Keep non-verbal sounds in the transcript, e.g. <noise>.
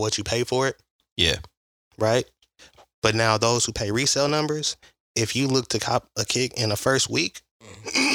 what you pay for it. Yeah. Right? But now those who pay resale numbers, if you look to cop a kick in the first week, <coughs>